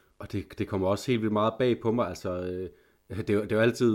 og det, det kommer også helt vildt meget bag på mig. Altså, det, øh, det, er altid,